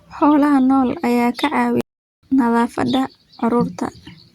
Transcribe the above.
Xoolaha nool ayaa ka caawiya nafaqada carruurta.